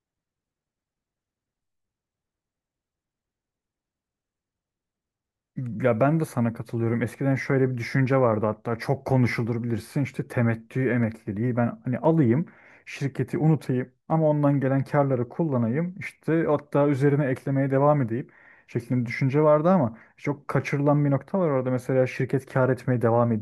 Ya ben de sana katılıyorum. Eskiden şöyle bir düşünce vardı hatta çok konuşulur bilirsin işte temettü emekliliği ben hani alayım şirketi unutayım ama ondan gelen karları kullanayım işte hatta üzerine eklemeye devam edeyim şeklinde bir düşünce vardı ama çok kaçırılan bir nokta var orada mesela şirket kar etmeye devam